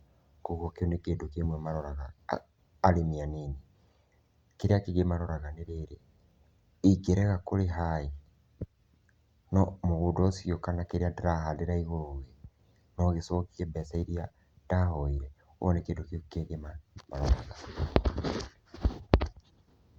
Kwoguo kĩu nĩ kĩndũ kĩmwe maroraga arĩmi anini. Kĩrĩa kĩngĩ marora-ĩ nĩ rĩrĩ, ingĩrega kũrĩha-ĩ no mũgũnda ũcio kana kĩrĩa ndĩrahandĩra igũrũ no gĩcokie mbeca iria ndahoire kũoguo nĩ kĩndũ kingĩma